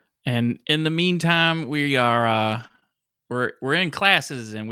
And in the meantime, we are uh we're we're in classes and